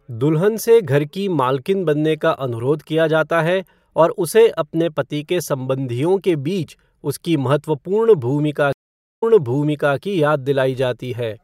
दुल्हन से घर की मालकिन बनने का अनुरोध किया जाता है और उसे अपने पति के सम्बन्धियों के बीच उसकी महत्वपूर्ण भूमिका की याद दिलाई जाती है।